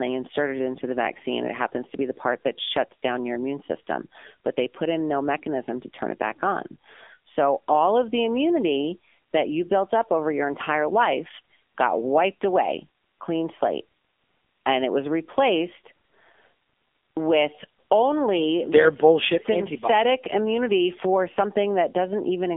they inserted it into the vaccine. It happens to be the part that shuts down your immune system, but they put in no mechanism to turn it back on. So all of the immunity that you built up over your entire life got wiped away, clean slate. And it was replaced with only their bullshit synthetic antibody. immunity for something that doesn't even